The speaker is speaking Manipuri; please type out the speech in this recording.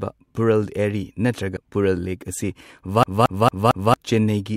ꯄꯨꯔꯜ ꯑꯦꯔꯤ ꯅꯠꯇ꯭ꯔꯒ ꯄꯨꯓꯥꯜ ꯂꯦꯛ ꯑꯁꯤ ꯆꯦꯟꯅꯥꯏꯒꯤ